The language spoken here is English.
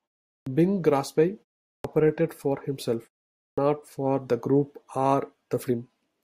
"Bing Crosby operated for himself, not for the group or the film,"